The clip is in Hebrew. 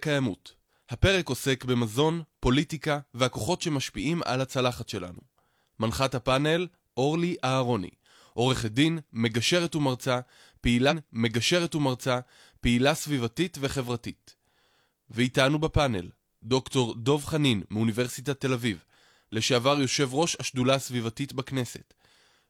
קיימות. הפרק עוסק במזון, פוליטיקה והכוחות שמשפיעים על הצלחת שלנו. מנחת הפאנל, אורלי אהרוני. עורכת דין, מגשרת ומרצה, פעילה סביבתית וחברתית. ואיתנו בפאנל, דוקטור דוב חנין מאוניברסיטת תל אביב, לשעבר יושב ראש השדולה הסביבתית בכנסת.